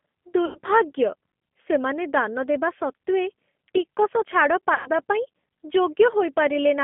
ଦୁର୍ଭାଗ୍ୟ! ସେମାନେ ଦାନ ଦେବା ସତ୍ତ୍ୱେ, ଟିକସ ଛାଡ଼ ପାଇବା ପାଇଁ ଯୋଗ୍ୟ ହୋଇପାରିଲେ